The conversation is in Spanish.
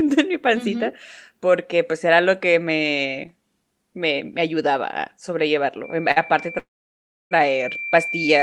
en mi pancita, porque pues era lo que me, me, ayudaba a sobrellevarlo. Em, aparte traer pastillas